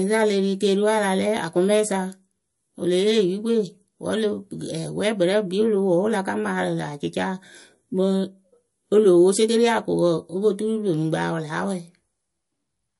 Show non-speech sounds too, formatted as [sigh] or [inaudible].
mɨŋkɨsa le ri keeriwe a la lɛ akʊmɛsa wɨ le yee oyupǝ we wǝ [hesitation] wɛɛkpǝrɛ wɨ kpii o lo wo wǝ́ wɨ la ka maarɨ lä acɩcaa mɨŋ o loo wo sɩkɩria ko wǝǝ o po turu lö nyuŋkpǝ wɨ ya wɨ láa wɛ.